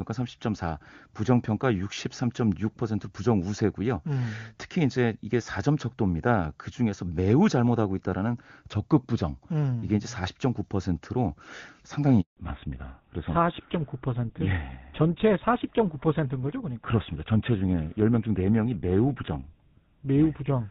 평가 30.4, 부정 평가 63.6% 부정 우세고요. 음. 특히 이제 이게 4점 척도입니다. 그 중에서 매우 잘못하고 있다라는 적극 부정 음. 이게 이제 40.9%로 상당히 많습니다. 그래서 40.9% 예. 전체 40.9%인 거죠, 그러니까. 그렇습니다. 전체 중에 10명 중 4명이 매우 부정. 매우 예. 부정.